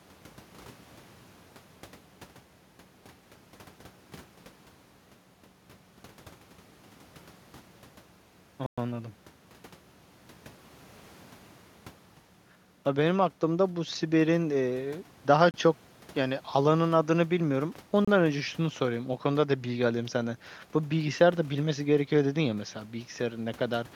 anladım. Ha, Benim aklımda bu Siber'in e, daha çok yani alanın adını bilmiyorum. Ondan önce şunu sorayım. O konuda da bilgi alayım senden. Bu bilgisayar da bilmesi gerekiyor dedin ya mesela bilgisayarın ne kadar